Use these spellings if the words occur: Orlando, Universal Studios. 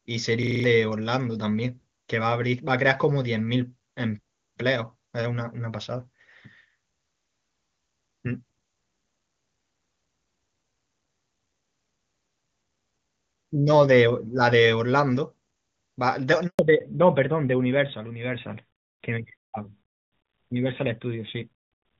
y sería de Orlando también, que va a abrir, va a crear como 10.000 empleos. Es una, una pasada. No, de la de Orlando. Va, de- no, de, no, perdón, de Universal, Universal. Que me- ah, Universal Studios, sí.